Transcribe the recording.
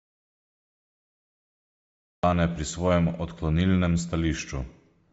ostane pri svojem odklonilnem stališču?